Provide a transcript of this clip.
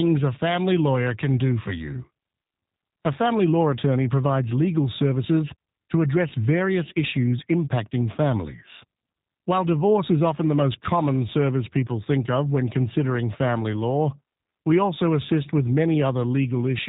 Things a family lawyer can do for you. A family law attorney provides legal services to address various issues impacting families. While divorce is often the most common service people think of when considering family law, we also assist with many other legal